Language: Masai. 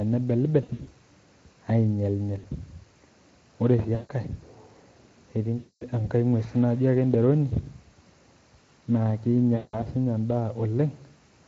nebelibel, ainyal inyal. Ore sii enkae eti enkae inguesi naji ake inderoni naa keinyal sii ninye endaa oleng